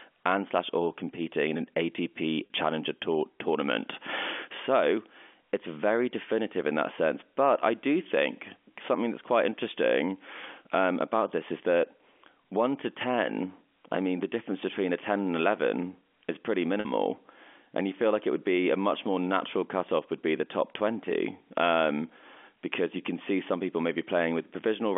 and slash or competing in an ATP Challenger Tour tournament. So it's very definitive in that sense. But I do think something that's quite interesting um, about this is that 1 to 10 I mean, the difference between a 10 and 11 is pretty minimal. And you feel like it would be a much more natural cutoff would be the top 20. Um, because you can see some people maybe playing with provisional